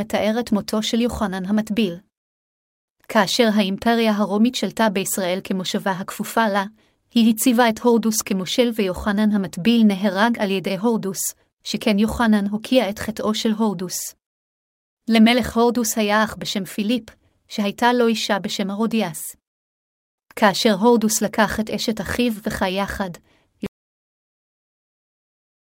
מתאר את מותו של יוחנן המטביל. כאשר האימפריה הרומית שלטה בישראל כמושבה הכפופה לה, היא הציבה את הורדוס כמושל ויוחנן המטביל נהרג על ידי הורדוס, שכן יוחנן הוקיע את חטאו של הורדוס. למלך הורדוס היה אח בשם פיליפ, שהייתה לו אישה בשם הרודיאס. כאשר הורדוס לקח את אשת אחיו וחי יחד,